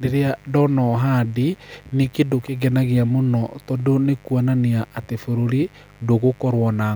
rĩrĩa ndona ũhandi nĩ kĩndũ kĩngenagia mũno tondũ nĩ kũonania atĩ bũrũri ndũgũkorwo na